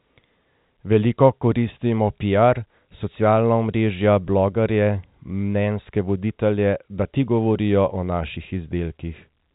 Veliko koristimo piar, socialna omrežja, blogerje, mnenjske voditelje, da ti govorijo o naših izdelkih.